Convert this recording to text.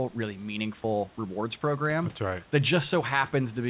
really meaningful rewards program. That's right. That just so happens to be